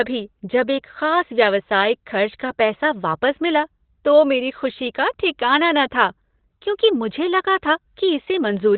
अभी जब एक खास व्यावसायिक खर्च का पैसा वापस मिला तो मेरी खुशी का ठिकाना न था क्योंकि मुझे लगा था कि इसे मंजूरी